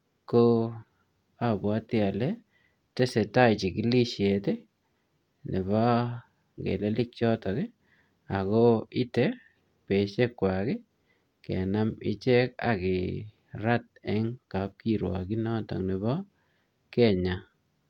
ko obwoti ole tesetaa chikilisiet nebo ngelelikchoton ako ite betushekwak kenam ichek ak kerat en kapkiruok inoton nebo Kenya.